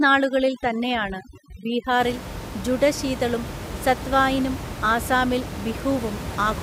നാളുകളില്‍ തന്നെയാണ് ബീഹാറില്‍ ജുഡശീതളും സത് വായിനും ആസാമില്‍ ബിഹൂവും